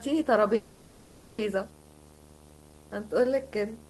ترابيزة هتقول لك كده